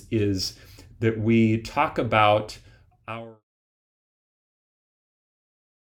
is that we talk about our uniquely kingdom